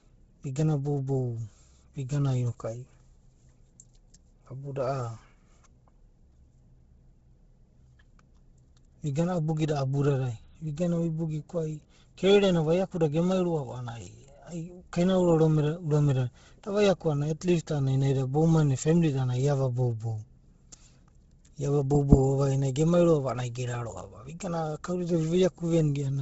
Vigana boubou vigana inoku ai abuda a’a vigana a’a boogi da abudada vigana vi boogi ko ai kerere na a’anana ai vai ‘aku da gemai roa’va. kaina ororo da urame dada eda vai’aku a’anana ai at least naida femli da a’ananai ai iava gou gou iava boubou vavaina gemai roa’va a’ananai geraro’a’va vigana kau da i’idada vi vai’aku veniada